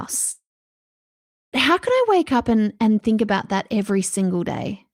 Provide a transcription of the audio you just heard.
house. how can I wake up and, and think about that every single day?